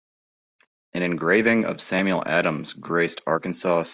An engraving of Samuel Adams graced Arkansas